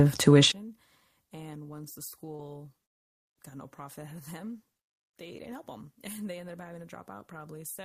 tuition. And once the school got no profit out of them, they didn't help them, and they ended up having to drop out probably. So